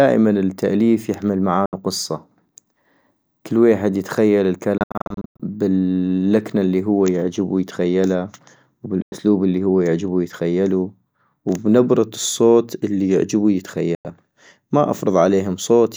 دائما التأليف يحمل معانو قصة ، كل ويحد يتخيل الكلام باللكنة الي هو يعجبو يتخيلا والاسلوب الي يعجبو يتخيلو وبنبرة الصوت الي يعجبو يتخيلا - ما افرض عليهم صوتي